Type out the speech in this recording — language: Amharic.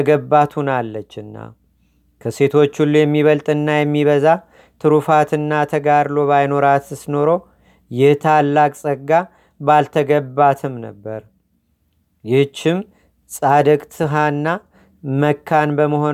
የተገባቱን አለችና ከሴቶች ሁሉ የሚበልጥና የሚበዛ ትሩፋትና ተጋድሎ ባይኖራትስ ኖሮ ይህ ታላቅ ጸጋ ባልተገባትም ነበር። ይህችም ጻድቅት ትሃና መካን በመሆኗ